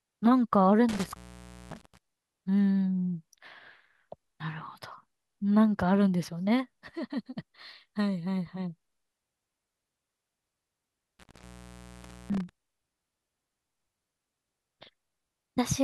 なんかあるうん。なるほど。なんかあるんでしょうね。はいはいはい。私